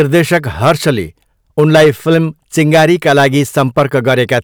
निर्देशक हर्षले उनलाई फिल्म चिङ्गारीका लागि सम्पर्क गरेका